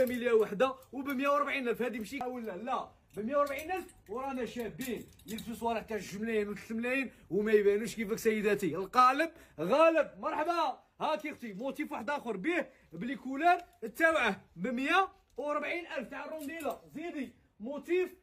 وفاميليا وحده وب 140 الف هذه ماشي ولا لا ب 140 الف ورانا شابين يلبسوا صوالح تاع الجملين والثملين ملايين وما يبانوش كيفك سيداتي القالب غالب مرحبا هاكي اختي موتيف واحد اخر به بلي كولار تاوعه ب 140 الف تاع الرونديلا زيدي موتيف